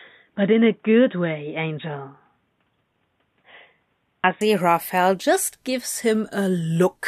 But in a good way, Angel. Aziraphale just gives him a look,